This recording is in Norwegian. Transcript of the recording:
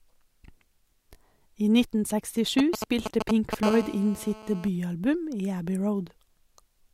I 1967 spilte Pink Floyd inn sitt debutalbum i Abbey Road.